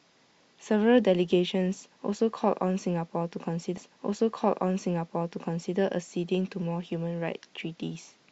several delegations also called on Singapore to consider acceding to more human rights treaties